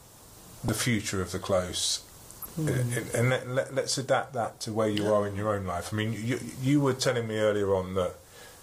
the future of the close Mm. And, let, us adapt that to where you are in your own life. I mean, you, you were telling me earlier on that